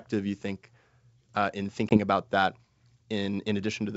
you think uh, in thinking about that in in addition to the